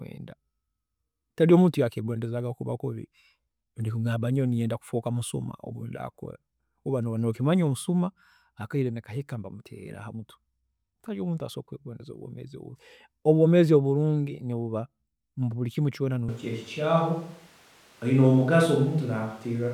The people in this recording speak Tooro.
akwenda. Tiharoho omuntu owaakeegondezaaga kuba kubi rundi kugamba nti nyowe ninyenda kufuuka musuma obundiba nkuzire hakuba nooba nokimanya nti omusuma akaire nibuhika nibamuteera hamutwe tihariyo omuntu asobola kwegondeza obwoomeezi obubi. Obwoomeezi oburungi nibuba buri kimu kyoona nokyehikyaaho, oyine omugaso omuntu nakuteerra